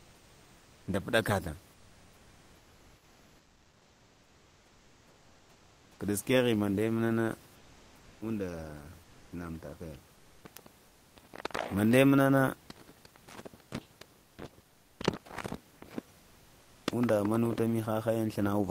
nda ndapa3aka tan. Kəmadne mana uda slina matakaya made mana maya uda ma nau hami haha ya tulina